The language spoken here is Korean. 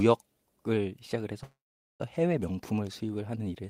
무역 을 시작을 해서 해외 명품을 수입을 하는 일을